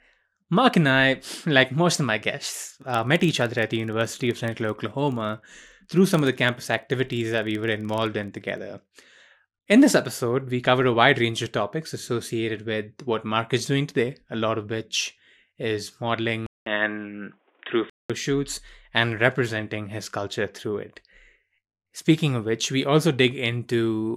Mark and I, like most of my guests, uh, met each other at the University of Central Oklahoma through some of the campus activities that we were involved in together. In this episode, we cover a wide range of topics associated with what Mark is doing today, a lot of which is modeling and through photo shoots and representing his culture through it. Speaking of which, we also dig into